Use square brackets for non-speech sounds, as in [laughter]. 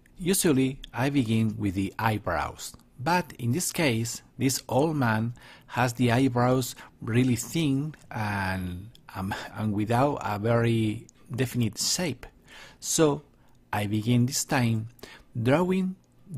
Usually I begin with the eyebrows, but in this case this old man has the eyebrows really thin and, um, [laughs] and without a very definite shape. So I begin this time drawing